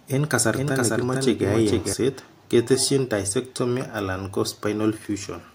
En kasarta negimache keyai yenset ketesyin discectomy alan ko spinal fusion.